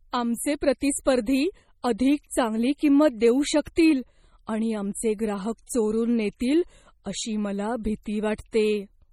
आमचे प्रतिस्पर्धी अधिक चांगली किंमत देऊ शकतील आणि आमचे ग्राहक चोरून नेतील अशी मला भीती वाटते.